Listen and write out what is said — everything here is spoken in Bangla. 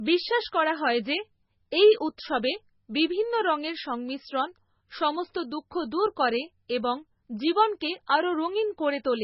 বিশ্বাস করা হয় যে এই উৎসবে বিভিন্ন রঙের সংমিশ্রণ সমস্ত দুঃখ দূর করে এবং জীবনকে আরও রঙিন করে তোলে।